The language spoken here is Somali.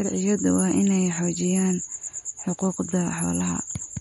Sharciyadu waa inay xoojiyaan xuquuqda xoolaha.